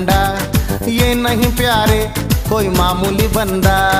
फंडा ये नहीं प्यारे कोई मामूली बंदा